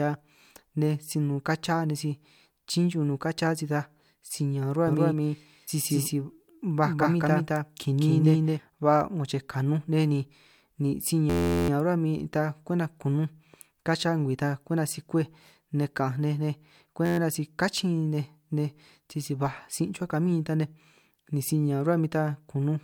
ki'hia nej, si nun kan chia nej sij chínchu nun kan chia si ñaan rruhua min sisi baj kamin ta kinin nej, ba 'ngo chej kanun nej ni ni si ñaan rruhua min ta kwenta kunun kan chián ngwii ta kwenta si kwej nej kaan nej nej, kwenta si kachin nej nej sisi baj sin' chuhua kamin ta nej ni si niñan rruba min ta kununj